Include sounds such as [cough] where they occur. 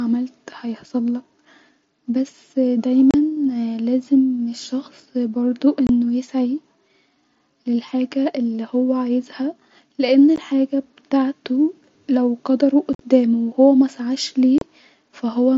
عملن هيحصلك-بس ديما لاز-م [hesitation] الشخ-ص بردو انو يسعي-الحاجه الي هو عايزها-لان الحاجه بتاعتو لو قدرو وهو مسعاش ليه-فا هو